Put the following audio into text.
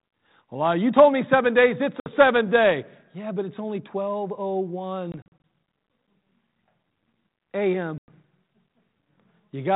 Well, you told me seven days, it's seventh day. Yeah, but it's only 1201 a.m. You got